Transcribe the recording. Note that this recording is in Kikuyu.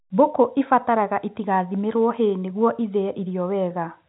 Mbũkũ ibataraga itigathimĩrwo hay nĩguo ithĩe irio wega